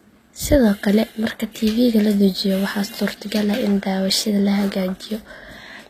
Sidoo kale marka tv-ga la dhejiyo waxaa suurtagal ah in daawashada la hagaajiyo